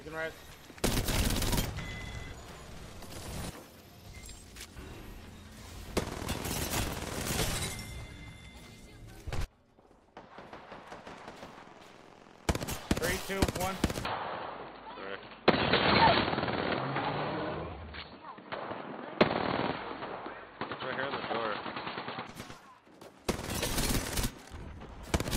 can rest. Three, two, one.